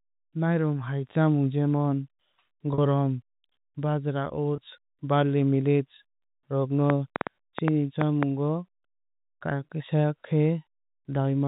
Mairum hai chamung jemon gom bajra oat barley millet rok no chini chamungo klaisa khe dawui